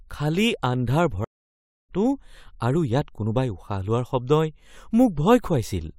খালী আন্ধাৰ ভঁৰালৰ কোঠাটো আৰু ইয়াত কোনোবাই উশাহ লোৱাৰ শব্দই মোক ভয় খুৱাইছিল।